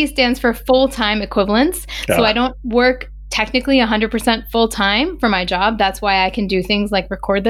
stands for full time equivalents. So I don't work technically 100% full time for my job. That's why I can do things like record